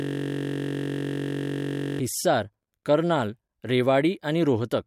हिस्सार, कर्नाल, रेवाडी आनी रोहतक.